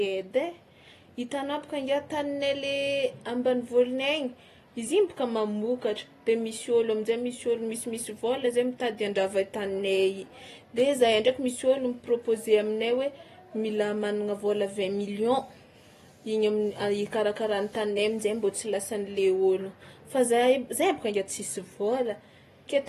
geda ai, hitanà boka ngiahy taninay le ambanivôlonay any, izy i bôka mamokatra de misy ôlo amin-jay misy ôlo misimisy vôla zay mitady handoava taninay i de zahay ndraiky misy ôlo mi-proposer aminay hoe mila managna vôla vingt millions, igny am- ikarakarany taninay amin-jay mbô tsy lasan'le ôlona, fa zahay zahay bôka ngiahy tsisy vôla ke